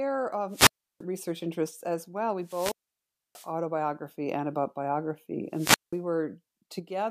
share um, research interests as well. We autobiography and about biography. were